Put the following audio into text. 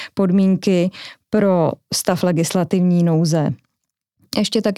podmínky pro stav legislativní nouze. Ještě taky